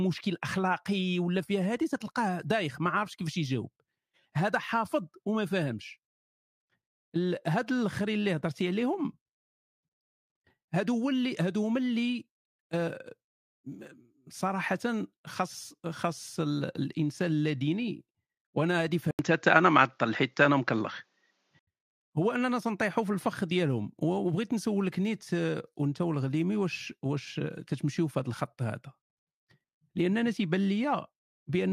مشكل اخلاقي ولا فيها هذه تتلقاه دايخ ما عارفش كيفاش يجاوب هذا حافظ وما فاهمش هاد الاخرين اللي هضرتي عليهم هادو هو اللي هادو هما اللي آه صراحه خاص خاص الانسان اللاديني وانا هذه فهمتها حتى انا معطل حيت انا مكلخ هو اننا تنطيحوا في الفخ ديالهم وبغيت نسولك نيت وانت والغليمي واش واش كتمشيو في هذا الخط هذا لان انا تيبان ليا